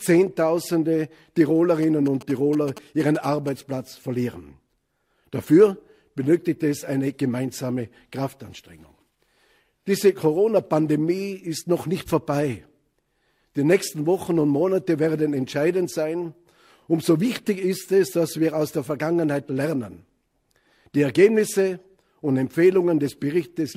Zehntausende Tirolerinnen und Tiroler ihren Arbeitsplatz verlieren. Dafür benötigt es eine gemeinsame Kraftanstrengung. Diese Corona-Pandemie ist noch nicht vorbei. Die nächsten Wochen und Monate werden entscheidend sein. Umso wichtig ist es, dass wir aus der Vergangenheit lernen. Die Ergebnisse und Empfehlungen des Berichtes